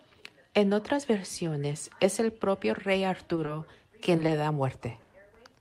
En otras versiones es el propio rey Arturo quien le da muerte.